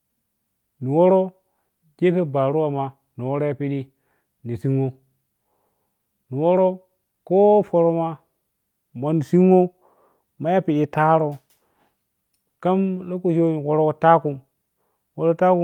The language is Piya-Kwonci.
mu woroh gepen baruwa ma mu waroh yi ti piɗi nisin wo mu woroh kho pərə ma mu sim wo mu yo pidi taro kham lokaci woroh takum, woroh takum